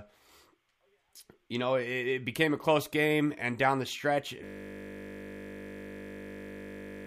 you know, it, it, became a close game, and down the stretch, it